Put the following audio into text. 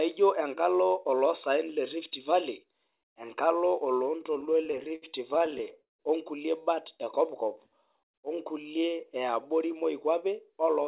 naijo enkalo oloo saen le Rift Valley, enkalo oloontoluo le Rift Valley o nkulie bat e kop kop o nkulie e abori moi kuape